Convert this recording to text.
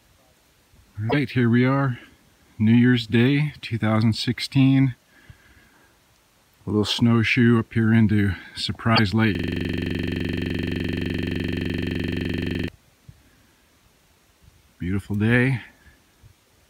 right, here we are, New Year's Day 2016. A little snowshoe up here into Surprise Lake. Beautiful day.